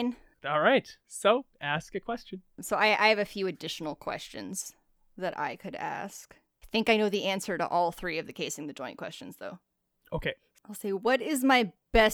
All right. So ask a question. So I, I have a few additional questions that I could ask. I think I know the answer to all three of the casing the joint questions, though. Okay. I'll say, what is my best